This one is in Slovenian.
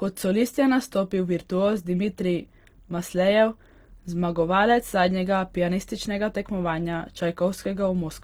Kot solist je nastopil virtuoz Dimitrij Maslejev, zmagovalec zadnjega pianističnega tekmovanja Čajkovskega v Moskvi.